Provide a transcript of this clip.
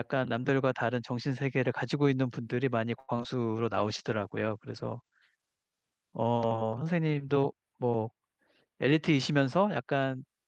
약간 남들과 다른 정신 세계를 가지고 있는 분들이 많이 광수로 나오시더라고요. 그래서 어 선생님도 뭐 엘리트이시면서 약간